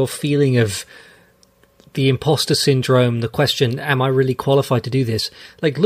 feeling of the imposter syndrome, the question, am I really qualified to do this? Like